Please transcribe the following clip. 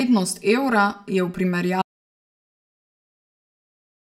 Vrednost evra je v primerjavi